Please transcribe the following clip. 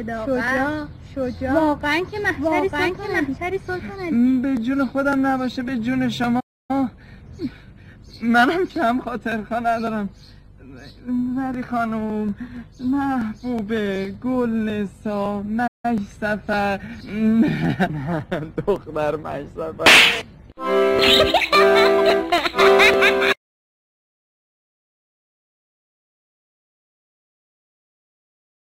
صداقت شجاع واقعا که محشری سلطان علی به جون خودم نباشه به جون شما منم کم خاطرخواه ندارم مری خانم محبوبه گل نسا نه سفر دختر مش